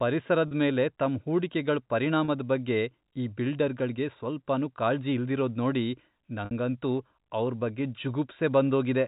ಪರಿಸರದ್ ಮೇಲೆ ತಮ್ ಹೂಡಿಕೆಗಳ್ ಪರಿಣಾಮದ್ ಬಗ್ಗೆ ಈ ಬಿಲ್ಡರ್ಗಳ್ಗೆ ಸ್ವಲ್ಪನೂ ಕಾಳ್ಜಿ ಇಲ್ದಿರೋದ್ ನೋಡಿ ನಂಗಂತೂ ಅವ್ರ್ ಬಗ್ಗೆ ಜುಗುಪ್ಸೆ ಬಂದೋಗಿದೆ.